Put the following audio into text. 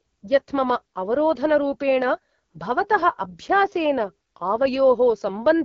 यत् मम अवरोधनरूपेण भवतः अभ्यासेन आवयोः सम्बन्धः